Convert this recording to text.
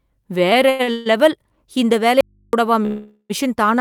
வேற லெவல் ! இந்த வேலையெல்லாம் கூடவா மெஷின் தானா